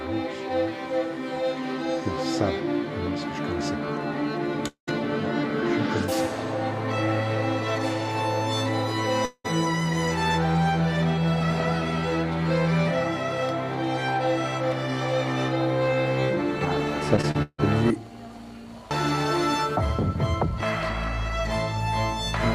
Ça, c'est le premier.